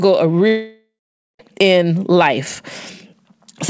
go a really in life